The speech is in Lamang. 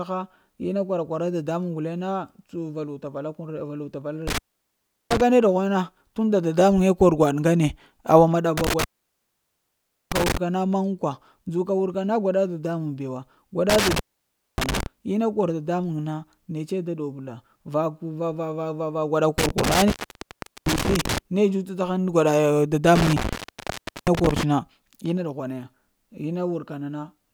zəlha ina kwara-kwara dadamuŋ guleŋ na uv vak tu vala kun re valuta kuni, ɗakane ɗughwana tun da dadamuŋe kor gwaɗ ŋgane, awa ma ɗaba wurka na mankwa ndzuka wurka na gwaɗa da da muŋ bewa, gwaɗa ina kor dada muŋ na netse da ɗub la va-va-va-va gwaɗa ne da dzu-dzuta ta haŋ gwaɗa dadamuŋ ts'na ina ɗughwana ya. Ina wurka na na